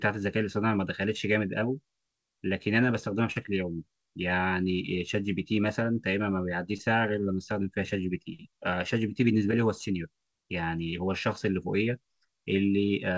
بتاعت الذكاء الاصطناعي ما دخلتش جامد قوي لكن انا بستخدمها بشكل يومي يعني شات جي بي تي مثلا تقريبا ما بيعديش ساعه غير لما استخدم فيها شات جي بي تي آه، شات جي بي تي بالنسبه لي هو السينيور يعني هو الشخص اللي فوقيه اللي آه،